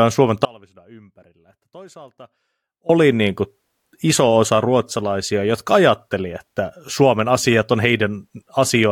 tämän Suomen oli niin kuin iso osa ruotsalaisia, jotka ajatteli, että Suomen asiat on heidän asioitaan,